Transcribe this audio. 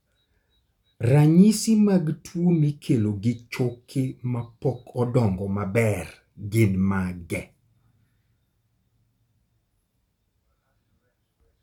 Ranyisi mag tuo mikelo gi choke mapok odongo maber gin mage?